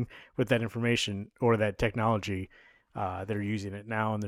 with that information or that technology, uh, they're using it now and